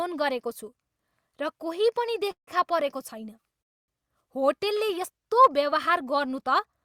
गरेको छु, र कोही पनि देखा परेको छैन! होटलले यस्तो व्यवहार गर्नु त